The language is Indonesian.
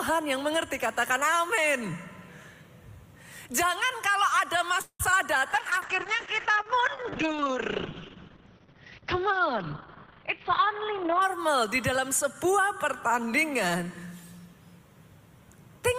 Tuhan yang mengerti katakan amin. Jangan kalau ada masalah datang akhirnya kita mundur. Come on. It's only normal di dalam sebuah pertandingan. Things